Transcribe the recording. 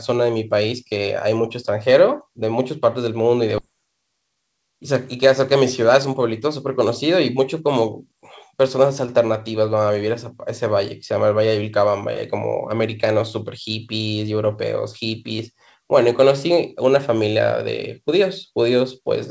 zona de mi país que hay mucho extranjero, de muchas partes del mundo y de Y, sa- y queda cerca de mi ciudad, es un pueblito súper conocido y muchos como personas alternativas van a vivir a, esa- a ese valle que se llama el Valle de Vilcabamba. Y hay como americanos súper hippies y europeos hippies. Bueno, y conocí una familia de judíos, judíos pues de